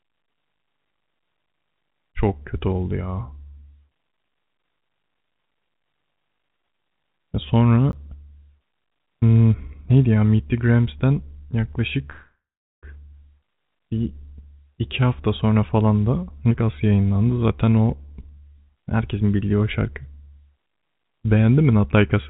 Çok kötü oldu ya. E Sonra hmm, neydi ya Meet the Grams'den yaklaşık bir iki hafta sonra falan da Like Us yayınlandı. Zaten o herkesin bildiği o şarkı. Beğendin mi Not Like Us'ı?